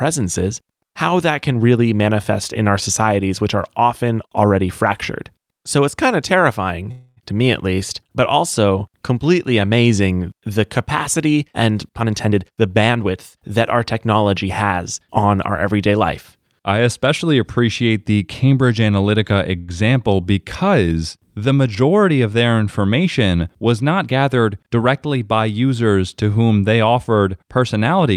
presences, how that can really manifest in our societies, which are often already fractured. So it's kind of terrifying, to me at least, but also completely amazing the capacity and, pun intended, the bandwidth that our technology has on our everyday life. I especially appreciate the Cambridge Analytica example because the majority of their information was not gathered directly by users to whom they offered personality